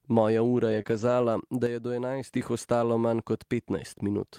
Moja ura je kazala, da je do enajstih ostalo manj kot petnajst minut.